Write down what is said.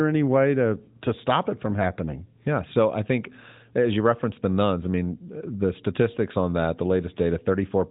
any way to to stop it from happening? Yeah, so I think as you referenced the nuns, I mean the statistics on that, the latest data, thirty four